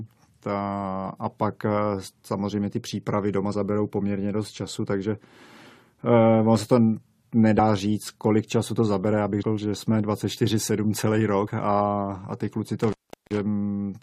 ta, a pak eh, samozřejmě ty přípravy doma zaberou poměrně dost času, takže eh, on se to nedá říct, kolik času to zabere. Já bych řekl, že jsme 24-7 celý rok a, a ty kluci to mm,